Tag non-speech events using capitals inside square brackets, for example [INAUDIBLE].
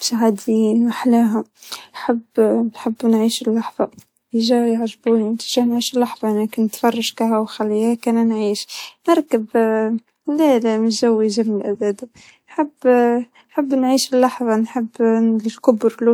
[UNINTELLIGIBLE] هذي معلجة لا ارض ولا سما معلجة في -في الفراغ ، من إسمها أصلا شي مرعب، لكن قلعة ثابتة علي الأرض هي إختياري وأظن الإختيار الأنسب لأي جدا